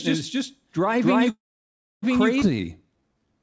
and it's just driving you crazy.